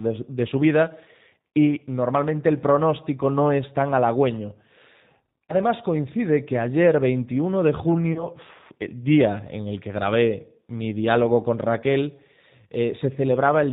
de, su vida, y normalmente el pronóstico no es tan halagüeño. Además coincide que ayer 21 de junio, el eh, día en el que grabé mi diálogo con Raquel, eh, se celebraba el